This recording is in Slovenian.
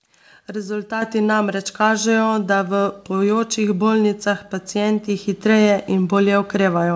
Rezultati namreč kažejo, da v pojočih bolnicah pacienti hitreje in bolje okrevajo.